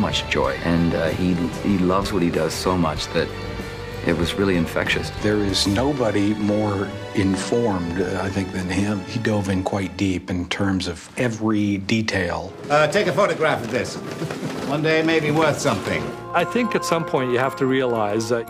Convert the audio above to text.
much joy, and uh, he, he loves what he does so much that it was really infectious. There is nobody more informed, uh, I think, than him. He dove in quite deep in terms of every detail. Uh, take a photograph of this. One day it may be worth something. I think at some point you have to realize that